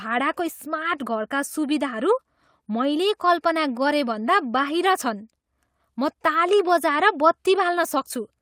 भाडाको स्मार्ट घरका सुविधाहरू मैले कल्पना गरेभन्दा बाहिर छन्। म ताली बजाएर बत्ती बाल्न सक्छु,